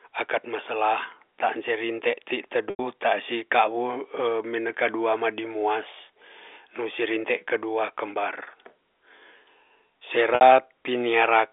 akat masalah ta' serinte ti'teduh tasi ka'wu e meneka dua madi muas musirente kedua kembar, serap piniaraku